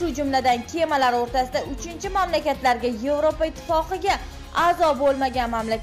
shu jumladan kemalar o'rtasida uchinchi mamlakatlarga yevropa ittifoqiga a'zo bo'lmagan